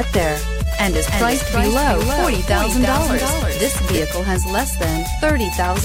get there and is priced below $40,000. This vehicle has less than 30,000